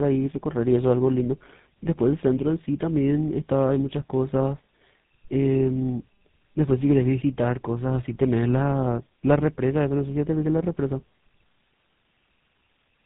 ahí, recorrer y eso, algo lindo. Después el centro en sí también está, hay muchas cosas. em, después si querés visitar cosas así, tenés las, las represas, eso no sé si ya te viste la represa.